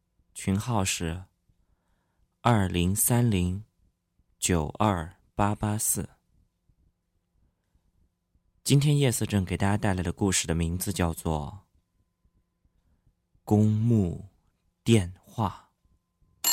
群号是二零三零九二八八四。今天夜色镇给大家带来的故事的名字叫做《公墓电话》。